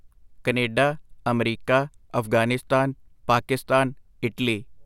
Canada, America, Afghanistan, Pakistan, Italy